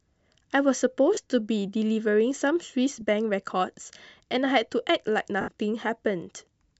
I was supposed to be delivering some Swiss Bank records and I had to act like nothing happened